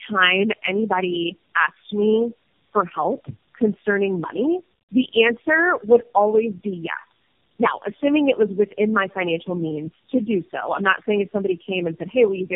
anytime anybody asked me for help concerning money, the answer would always be yes. Now, assuming it was within my financial means to do so, I'm not saying if somebody came and said, Hey, will you give